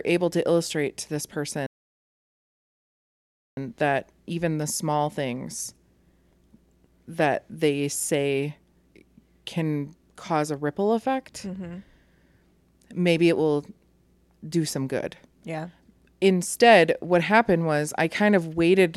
able to illustrate to this person that even the small things that they say can cause a ripple effect mm-hmm. maybe it will do some good yeah instead what happened was i kind of waited